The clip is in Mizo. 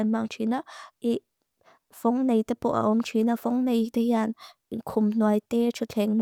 mang tuna. I fong nei tepo aung tuna, fong nei hii tehan, kum noa ite, soteng